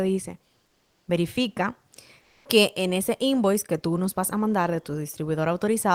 dice, verifica que en ese invoice que tú nos vas a mandar de tu distribuidor autorizado,